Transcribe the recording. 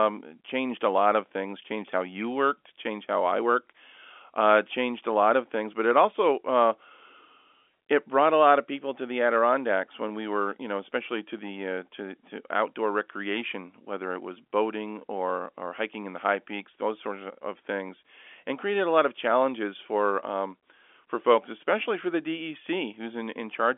um, changed a lot of things. Changed how you worked, changed how I work, uh, changed a lot of things. But it also uh, it brought a lot of people to the Adirondacks when we were, you know, especially to the uh, to, to outdoor recreation, whether it was boating or or hiking in the high peaks, those sorts of things, and created a lot of challenges for um, for folks, especially for the DEC, who's in in charge